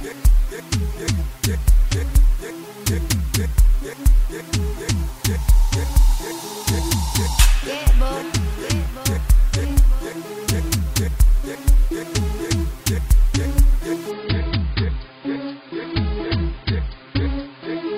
Yeah, boy.